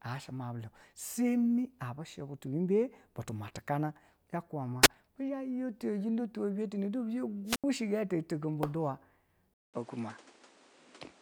azha ma vwe seme a bisha butu bu ma tikana kubu ma bi zha baya tiyejilo ti webiye tu na bi zha ba gushigo tuwa.